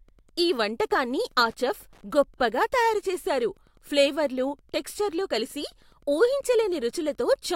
ఈ వంటకాన్ని ఆ చెఫ్ గొప్పగా తయారు చేశారు, ఫ్లేవర్లు, టెక్ష్చర్లు కలిసి ఊహించలేని రుచులతో